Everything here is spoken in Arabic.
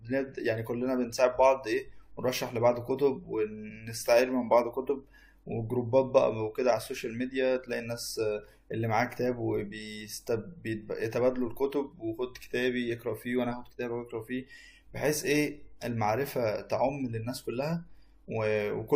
بنبدأ يعني كلنا بنساعد بعض ايه ونرشح لبعض كتب ونستعير من بعض كتب وجروبات بقى وكده على السوشيال ميديا تلاقي الناس آه، اللي معاه كتاب وبيتبادلوا الكتب وخد كتابي يقرأ فيه وانا هاخد كتابك واقرأ فيه بحيث ايه المعرفة تعم للناس كلها و- وكله